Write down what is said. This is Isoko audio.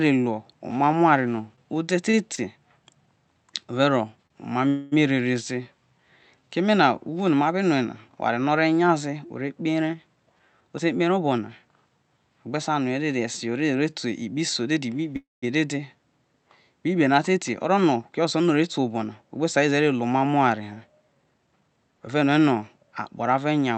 ro hio oma mo̱ oware no ode te te overo emamo̱ erere̱ ze, keme ugho no mare rue̱ na yo oware no o re kpe ere̱ ote kpo ere obona ma gbesa rue ye dede he ese jo ha ore sa te ese jo ha ore sa te ikpe iso hayo ikpe dede, ikpe ikpe na te te orono oke ososuo no ro̱ te owe obo na we gbe sa re ye ro lu oma mo oware ha we re me̱ no̱ akpo ra ve nya